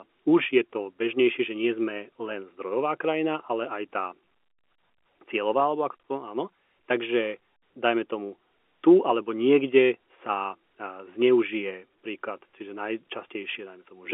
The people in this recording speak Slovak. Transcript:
už je to bežnejšie, že nie sme len zdrojová krajina, ale aj tá cieľová, alebo ak to áno. Takže dajme tomu, tu alebo niekde sa a, zneužije príklad, čiže najčastejšie, dajme tomu,